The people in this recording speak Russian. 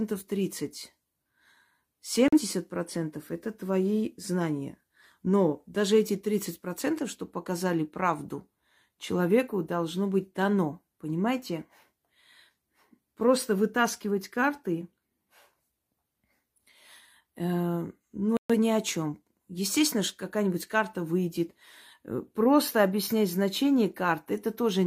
30. 70% это твои знания – но даже эти 30%, что показали правду, человеку должно быть дано. Понимаете? Просто вытаскивать карты, э, ну ни о чем. Естественно, что какая-нибудь карта выйдет. Э, просто объяснять значение карт это тоже